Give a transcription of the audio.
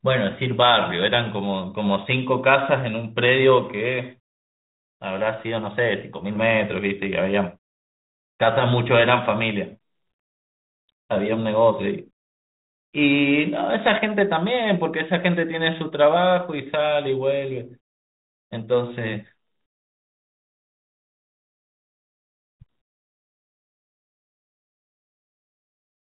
bueno, decir barrio, eran como, como cinco casas en un predio que habrá sido, no sé, cinco mil metros, ¿viste? Y había casas, muchos eran familia, había un negocio. Y, y, no, esa gente también, porque esa gente tiene su trabajo y sale y vuelve. Entonces,